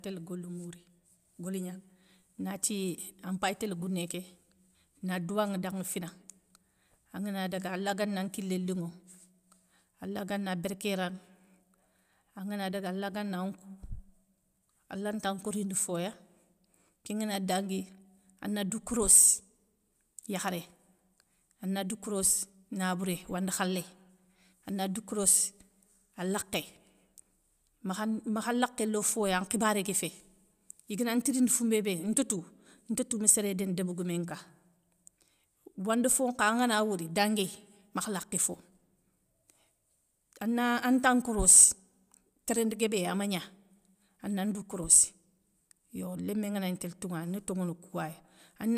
télé goli mouri, goligna na ti ampay télé gouné ké na douwanŋa danŋa fina angana dada allah ganan nkié linŋo, allah gana berké rangŋa, angana daga allah gana nkou, allah nta nkori ndi fo ya ké nga na dangui ana dou korossi yakharé, ana dou korossi nabouré wanda khalé, ana dou korossi a lakhé, makhan makha lakhé lo foya an khibaré gui fé, igana ntirindi foumbé bé, ntoutou ntoutou mi séré déni débégoumé nka. Wanda fo nkha angana wori danguéy, makha lakhi fo, ana an ta nkorossi, térénde guébé a magna ana ndou korossi, yo lémé ngana gni télé tounŋa na toŋono kouway, ana